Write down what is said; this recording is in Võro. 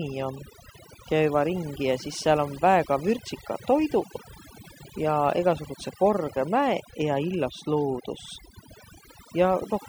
om, käüväq ringi. Ja sis sääl om väega vürdsikaq toiduq ja egäsugudsõq korgõ mäeq ja illos luudus. Ja rohkõmb